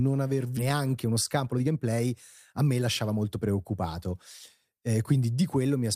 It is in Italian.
non aver neanche uno scampolo di gameplay a me lasciava molto preoccupato. Eh, quindi di quello mi